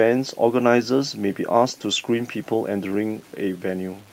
events organisers may be asked to screen people entering a venue